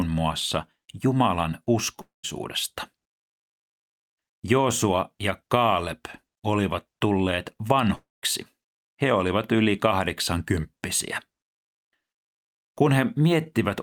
muassa Jumalan uskollisuudesta. Joosua ja Kaaleb olivat tulleet vanhoiksi. He olivat yli kahdeksankymppisiä. Kun he miettivät